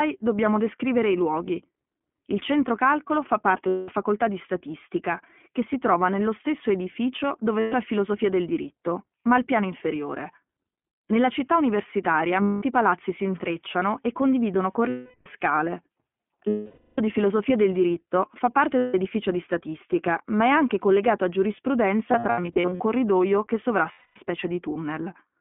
dobbiamo descrivere i luoghi. Il centro calcolo fa parte facoltà di statistica, che si trova nello stesso edificio dove c'è filosofia del diritto, ma al piano inferiore. Nella città universitaria molti palazzi si intrecciano e condividono corridoi scale. di Filosofia del Diritto fa parte dell'edificio di statistica, ma è anche collegato a giurisprudenza tramite un corridoio che sovrasta specie di tunnel.